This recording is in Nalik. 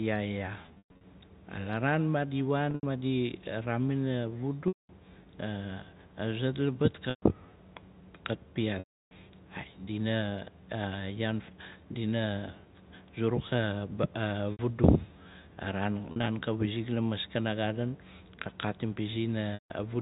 yaayaa. La raan maadi waan, ma raamin a vudu, aza labat kat piat. "Ai, dina zuruk a vudu". A raan nanka wizik lamaskana gaden, ka katim pizin a vudu,